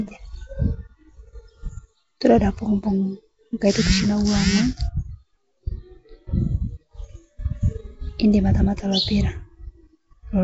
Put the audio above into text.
todua duake peyiekimbung' nyiatoki naatuwa ng'ony ,indim atamata